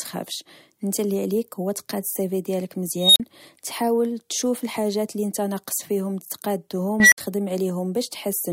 متخافش، نتا لعليك هو تقاد cv ديالك مزيان، تحاول تشوف الحاجات لنتا ناقص فيهم تقادهوم وتخدم عليهم باش تحسنهوم